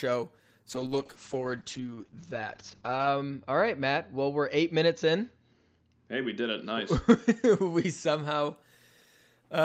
show. So look forward to that. Um, all right, Matt. Well, we're eight minutes in. Hey, we did it. Nice. we somehow